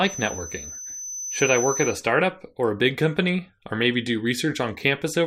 like networking. Should I work at a startup or a big company, or maybe do research on campus over